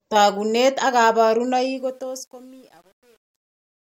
Tagunet ak kabarunaik ko tos komi ak koterchin